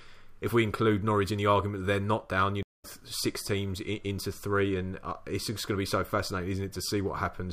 if we include Norwich in the argument they're not down, you six teams into three, and uh, it's just going to be so fascinating, isn't it, to see what happens